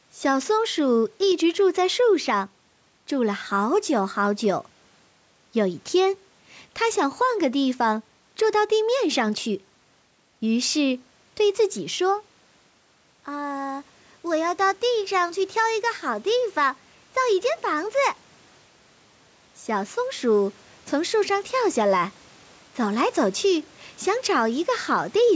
小松鼠一直住在树上，住了好久好久。有一天，它想换个地方住到地面上去，于是对自己说：“啊，我要到地上去挑一个好地方，造一间房子。”小松鼠从树上跳下来，走来走去，想找一个好地